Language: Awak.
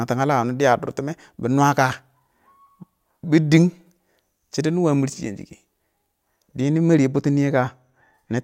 məngtʊ ɪng lə wʊnʊ ə dɪrtɪmɛ bɪ nwə kə, bɪ dɪng shɪdo nɪ wə mʊr shɪ kɪ dinɪ nɪ mərɪ bʊttʊn nɪyɛ kə, nɪ